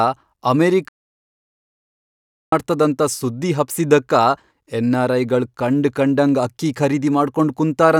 ಅಮೆರಿಕಾಗ್ ಮಾಡ್ತದಂತ ಸುದ್ದಿ ಹಬ್ಸಿದ್ದಕ್ಕ ಎನ್.ಆರ್.ಐ.ಗಳ್ ಕಂಡ್ಕಂಡಂಗ್ ಅಕ್ಕಿ ಖರೀದಿ ಮಾಡ್ಕೊಂಡ್ ಕುಂತಾರಂತ